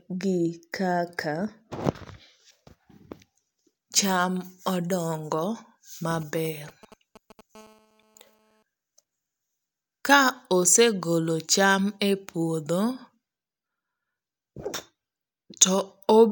gi kaka cham odongo maber. Ka osegolo cham e puodho to